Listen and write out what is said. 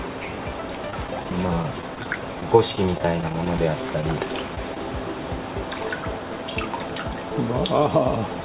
まあ五色みたいなものであったり